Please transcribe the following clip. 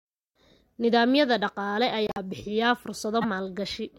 Nidaamyada dhaqaale ayaa bixiya fursado maalgashi.